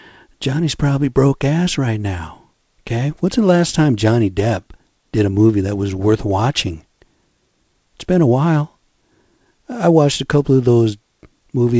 Johnny's probably broke ass right now. Okay? What's the last time Johnny Depp did a movie that was worth watching? It's been a while. I watched a couple of those movies